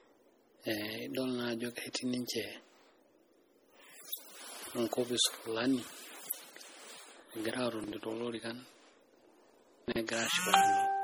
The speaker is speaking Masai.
Idol naa ajo ketii ninche enkopis fulani egira aatoni toolorikan, nekira aashipakino